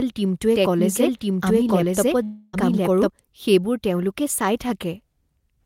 Technical টীমটোৱে ক'লে যে আমি লেপটপত কাম কৰোঁ সেইবোৰ তেওঁলোকে চাই থাকে।